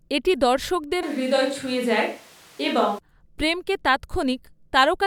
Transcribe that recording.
এটি দর্শকদের হৃদয় ছুঁয়ে যায় এবং প্রেমকে তাৎক্ষণিক